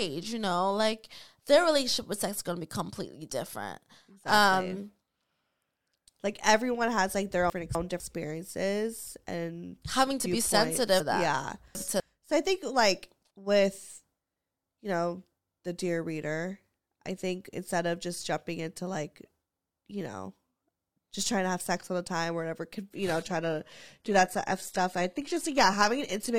age, you know, like their relationship with sex is gonna be completely different. Exactly. Um, like everyone has like their own different experiences and having to be points. sensitive to that. Yeah. So I think like with, you know, the dear reader, I think instead of just jumping into like, you know, just trying to have sex all the time or whatever, could you know, try to do that stuff, stuff. I think just yeah, having an intimate